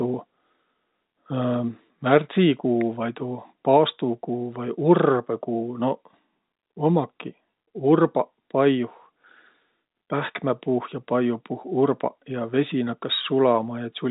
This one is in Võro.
tuu märdsikuu vai tuu paastukuu vai urbõkuu noq. Ummaki urbaq paiuh. Pähkmäpuuh ja paiupuuh urbaq ja vesi nakkas sulama ja